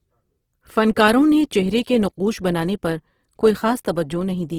فنکاروں نے چہرے کے نقوش بنانے پر کوئی خاص توجہ نہیں دی